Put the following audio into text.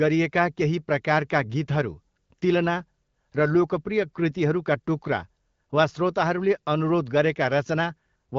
गरिएका केही प्रकारका गीतहरू तिलना र लोकप्रिय कृतिहरूका टुक्रा वा श्रोताहरूले अनुरोध गरेका रचना